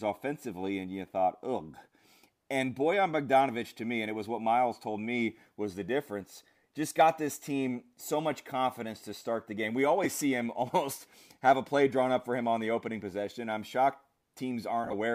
offensively and you thought, ugh. And Bojan Bogdanovic to me, and it was what Miles told me was the difference. Just got this team so much confidence to start the game. We always see him almost have a play drawn up for him on the opening possession. I'm shocked teams aren't aware